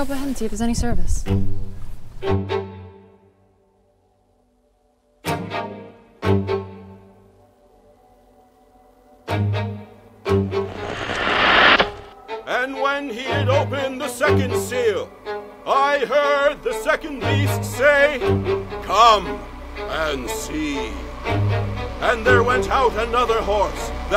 up ahead and see if there's any service. And when he had opened the second seal, I heard the second beast say, Come and see. And there went out another horse